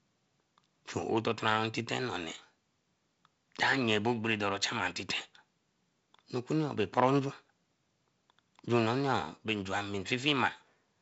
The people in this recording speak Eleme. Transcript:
chouy tatan ran titen no nee, tien bo gbere atiten nukini bae a poroo njo. Amefifima